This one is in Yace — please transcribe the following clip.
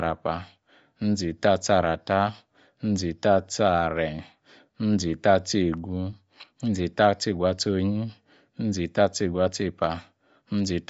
mzi-eta-atiearata, mzi-eta-atiegu, mzi-eta-atieanyin, mzi-eta-atiegu, mzi-eta-atiegu-atieanyin,